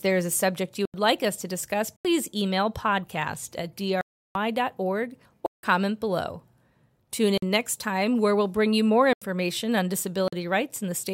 there is a subject you would like us to discuss, please email podcast at drny.org comment below. Tune in next time where we'll bring you more information on disability rights in the state